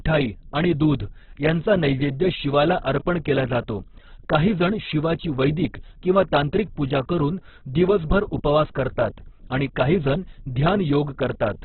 मिठाई आणि दूध यांचा नैवेद्य शिवाला अर्पण केला जातो, काहीजण शिवाची वैदिक किंवा तांत्रिक पूजा करून दिवसभर उपवास करतात आणि काहीजण ध्यान योग करतात.